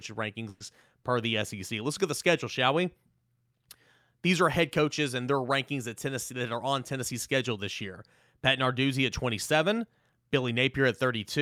coaches rankings per the SEC? Let's look at the schedule, shall we? These are head coaches and their rankings at Tennessee that are on Tennessee's schedule this year. Pat Narduzzi at 27, Billy Napier at 32,